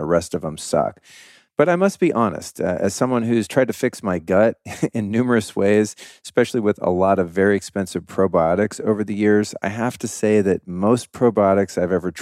the rest of them suck. But I must be honest, uh, as someone who's tried to fix my gut in numerous ways, especially with a lot of very expensive probiotics over the years, I have to say that most probiotics I've ever